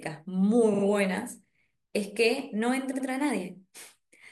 muy buenas, es que no entra nadie.